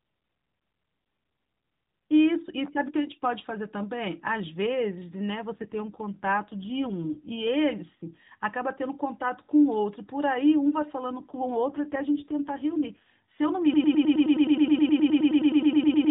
Isso, e sabe o que a gente pode fazer também? Às vezes, né, você tem um contato de um e esse acaba tendo contato com o outro, e por aí um vai falando com o outro até a gente tentar reunir. Se eu não me sessenta